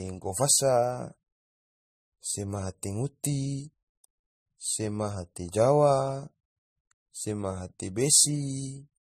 gofasa, sema hate nguti, sema hate jawa, sema hate besi,